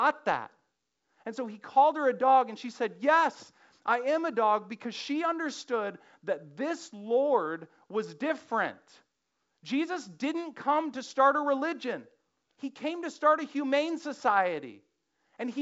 got that. And so he called her a dog and she said, Yes, I am a dog because she understood that this Lord was different. Jesus didn't come to start a religion, he came to start a humane society. And he